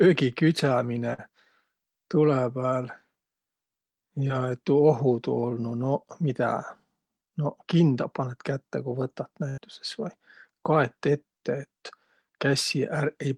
Söögiküdsämine tulõ pääl ja et tuu ohudu olnuq? Noq, midä? Noq, kinda panõt kätte, ku võtat näütüses, vai kaet ette, et kässi ärq ei